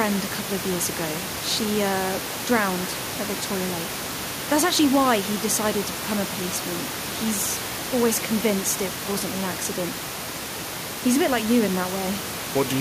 friend a couple of years ago. She uh, drowned at Victoria Lake. That's actually why he decided to become a policeman. He's always convinced it wasn't an accident. He's a bit like you in that way. What do